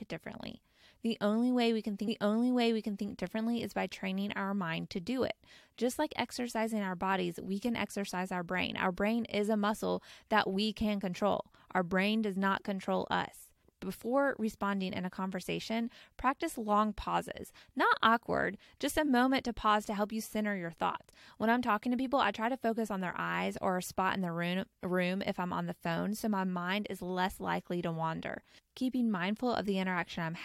differently. The only way we can think differently is by training our mind to do it. Just like exercising our bodies, we can exercise our brain. Our brain is a muscle that we can control. Our brain does not control us before responding in a conversation, practice long pauses. Not awkward, just a moment to pause to help you center your thoughts. When I'm talking to people, I try to focus on their eyes or a spot in the room, room if I'm on the phone so my mind is less likely to wander keeping mindful of the interaction I'm